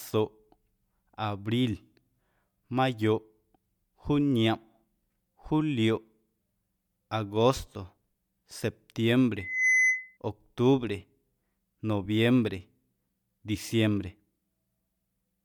abril, mayoꞌ, junioꞌ, julioꞌ, agosto, septiembre, octubre, noviembre, diciembre.